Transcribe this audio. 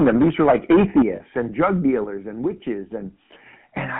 These were like atheists and drug dealers and witches and and